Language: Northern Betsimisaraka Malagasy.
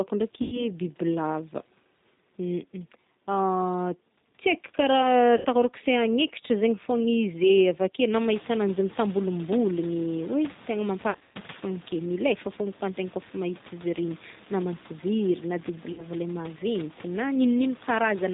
ndraiky, bibilava! Tsy eko karaha atahorako se hanekitry zegny fôgn izy e, avake na mahitagnanjy am tambolomboligny hoe tegna mampatahatro fôgna ke, milefa fôgna koa antegna koa efa mahita zare. Na mantsiviry na bibilava le maventy na n'ino n'ino karazany